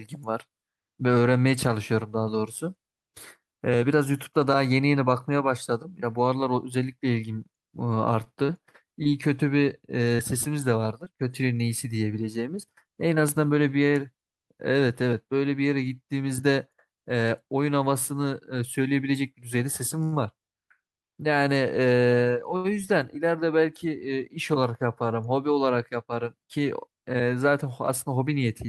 ilgim var ve öğrenmeye çalışıyorum daha doğrusu. Ee, biraz YouTube'da daha yeni yeni bakmaya başladım. Ya bu aralar o özellikle ilgim e, arttı. İyi kötü bir e, sesimiz de vardır. Kötünün iyisi diyebileceğimiz. En azından böyle bir yer evet evet böyle bir yere gittiğimizde e, oyun havasını e, söyleyebilecek bir düzeyde sesim var. Yani eee, o yüzden ileride belki eee, iş olarak yaparım, hobi olarak yaparım ki eee, zaten ho- aslında hobi niyetiyle